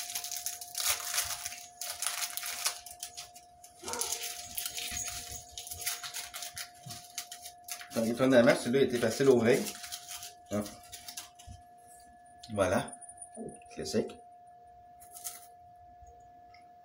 Donc, étonnamment, celui-là était facile à ouvrir. Voilà. Classique.